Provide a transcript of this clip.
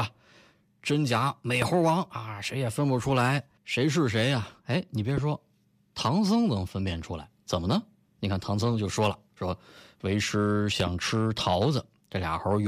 吧？真假美猴王啊，谁也分不出来谁是谁呀？哎，你别说，唐僧能分辨出来，怎么呢？你看唐僧就说了，说为师想吃桃子，这俩猴